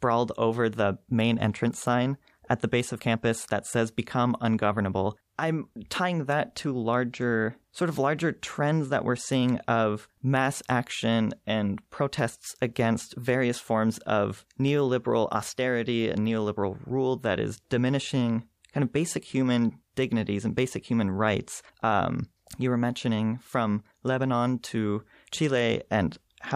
sprawled over the main entrance sign at the base of campus that says become ungovernable. I'm tying that to larger, sort of larger trends that we're seeing of mass action and protests against various forms of neoliberal austerity and neoliberal rule that is diminishing kind of basic human dignities and basic human rights. Um, you were mentioning from Lebanon to Chile and how